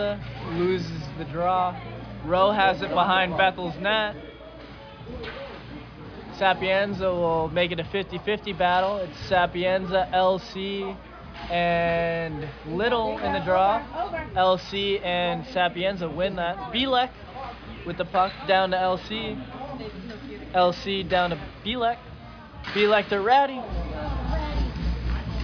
loses the draw. Rowe has it behind Bethel's net. Sapienza will make it a 50 50 battle. It's Sapienza, LC, and Little in the draw. LC and Sapienza win that. Belek with the puck down to LC. LC down to Belek. Be like the ratty.